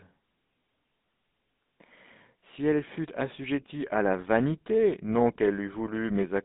Si elle fut assujettie à la vanité, non qu'elle l'eût voulu, mais à